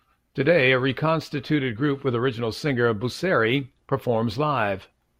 Today, a reconstituted group, with original singer Busseri, performs live.